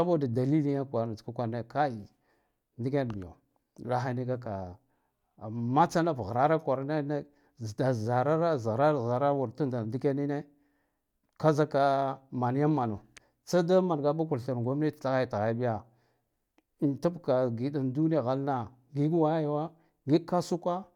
saboda dalilina kwaratska kwarane kai ndiken babiyo nɗahe nikaka ammatsanaf ghrara kwarane “z-zara zaro” zara da wur ndar ngikenine kazika maniyam mano tsada mangabakur thr gomneti tghayad yaghabiya ntibka gida duniya ghalna ngik wayewa ngik kasuka